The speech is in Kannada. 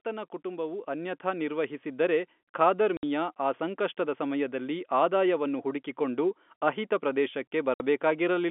ಆತನ ಕುಟುಂಬವು ಅನ್ಯಥಾ ನಿರ್ವಹಿಸಿದ್ದರೆ , ಖಾದರ್ ಮಿಯಾ ಆ ಸಂಕಷ್ಟದ ಸಮಯದಲ್ಲಿ ಆದಾಯವನ್ನು ಹುಡುಕಿಕೊಂಡು ಅಹಿತ ಪ್ರದೇಶಕ್ಕೆ ಬರಬೇಕಾಗಿರಲಿಲ್ಲ.